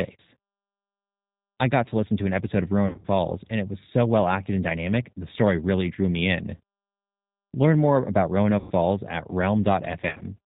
Fridays. I got to listen to an episode of Roanoke Falls, and it was so well acted and dynamic, the story really drew me in. Learn more about Roanoke Falls at realm.fm,